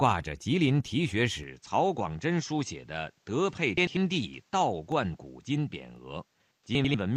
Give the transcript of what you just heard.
挂着吉林提学使曹广真书写的“德配天地，道冠古今”匾额。吉林文